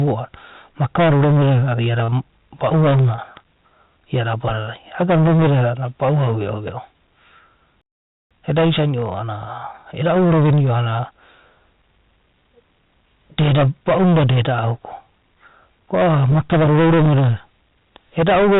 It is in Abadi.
makave uraurame da ia bau’au na a’anana iada abadadai, iagana uramedada a’adada bau’au veo veo. Eda isanio. eda ouraro venio a’anana da eda busy ai nnio ko a’a makava urame dada eda ouraro